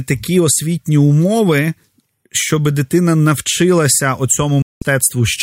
такі освітні умови, щоб дитина навчилася цьому мистецтву